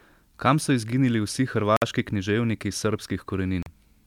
Kam so izginili vsi hrvaški književniki srbskih korenin?